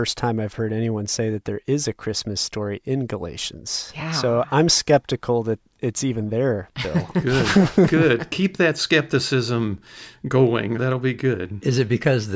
time I've heard anyone say that there is a Christmas story in Galatians. Yeah. So I'm skeptical that it's even there, Bill. good, good. Keep that skepticism going. That'll be good. Is it because